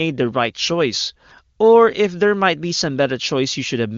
the right choice or if there might be some better choice you should have